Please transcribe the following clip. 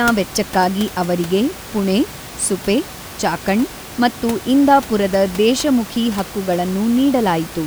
ವೆಚ್ಚಕ್ಕಾಗಿ ಅವರಿಗೆ ಪುಣೆ, ಸುಪೆ, ಚಾಕಣ್ ಮತ್ತು ಇಂದಾಪುರದ ದೇಶಮುಖಿ ಹಕ್ಕುಗಳನ್ನು ನೀಡಲಾಯಿತು.